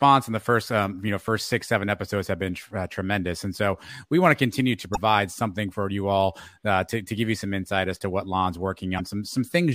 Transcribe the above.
response in the first um, you know first six seven episodes have been tr- uh, tremendous, and so we want to continue to provide something for you all uh, to to give you some insight as to what Lon's working and some some things